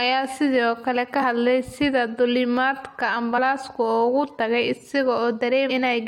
ayaa sidoo kale ka hadlay sida duulimaadka ambalaasku uga tagay isaga oo dareemaya in ay